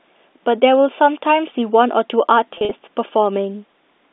but there will sometimes be one or two artists performing